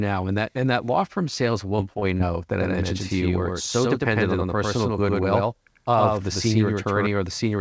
now, and that and that law firm sales 1.0 that I mentioned to you, where it's so dependent on the personal goodwill of the senior attorney or the senior